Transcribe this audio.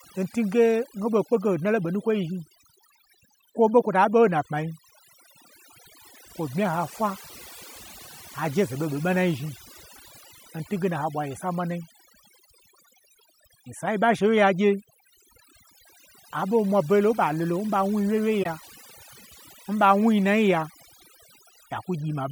n tunge, n ho ɓo ikpege hodna n ɓo nukwoi zhni, kwo oɓo n kwo ta ɓo ho n na pmai kwo bmya ha fwa, ha jeze ɓe ɓo manai zhni, n tunge na ha ɓwa yesa manai. Nsa n yi ɓa sha wye ya gye, a ɓo mwa be gye to n ɓa lolo n ɓa wnu yi wyewyei ya, n ɓa wnu yi nuyi ya, yakwu gyima